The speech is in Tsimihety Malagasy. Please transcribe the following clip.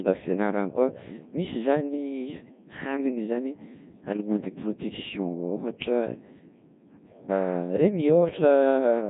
nandalo fianarana koa misy izany hanigny zany aliment de protection ôhatra regny ôhatra